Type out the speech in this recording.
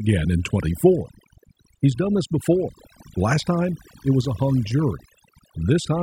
again in 24. He's done this before. Last time, it was a hung jury. This